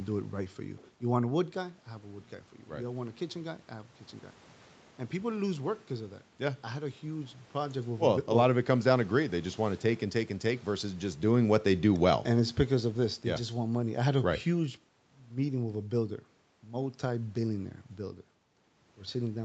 do it right for you. You want a wood guy? I have a wood guy for you. Right. You want a kitchen guy? I have a kitchen guy. And people lose work because of that. Yeah. I had a huge project with Well, a lot of it comes down to greed. They just want to take and take and take versus just doing what they do well. And it's because of this. They yeah. just want money. I had a right. huge meeting with a builder, multi billionaire builder. We're sitting down,